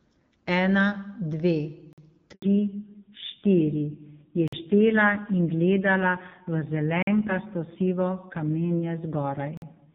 Ena, dve, tri, štiri, je štela in gledala v zelenkasto sivo kamenje zgoraj.